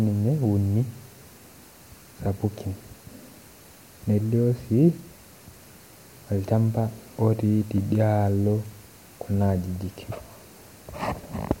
ninye uni sapukin. Nelio si, olchamba otii tidialo kuna ajijik.